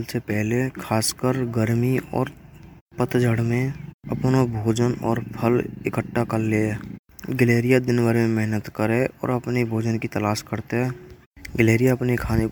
से पहले खासकर गर्मी और पतझड़ में अपना भोजन और फल एकत्र कर लेवे है। गिलहरी दिनभर में मेहनत करें। और अपने भोजन की तलाश करते हैं। गिलहरी अपने खाने